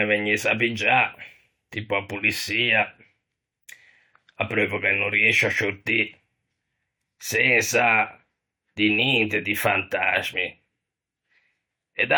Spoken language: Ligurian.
vegnisse à piggiâ, tipo a poliçia, apreuvo che no riëscio à sciortî, sensa dî ninte di fantasmi, e